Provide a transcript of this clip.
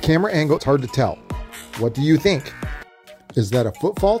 camera angle it's hard to tell. What do you think? Is that a foot fault